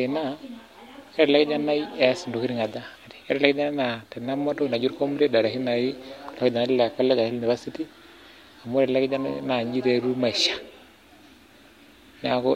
ore ele kijanai naa keas intokiting aja naa teneme olcomrade kule le nipasiti amu ore ele kijanai naa inji taa etiu maisha neaku